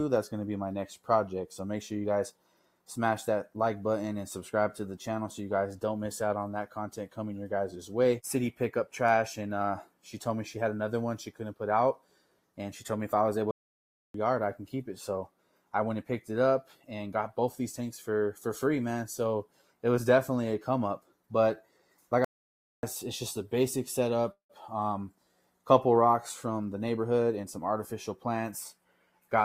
That's going to be my next project. So make sure you guys smash that like button and subscribe to the channel so you guys don't miss out on that content coming your guys' way. City pickup trash, and uh, she told me she had another one she couldn't put out. And she told me if I was able yard, I can keep it. So I went and picked it up and got both these tanks for, for free, man. So it was definitely a come up. But like I guys, it's just a basic setup. Um, couple rocks from the neighborhood and some artificial plants. Got